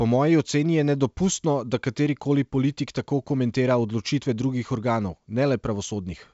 Po moji oceni je nedopustno, da katerikoli politik tako komentira odločitve drugih organov, ne le pravosodnih.